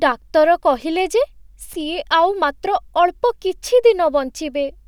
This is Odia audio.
ଡାକ୍ତର କହିଲେ ଯେ ସିଏ ଆଉ ମାତ୍ର ଅଳ୍ପ କିଛି ଦିନ ବଞ୍ଚିବେ ।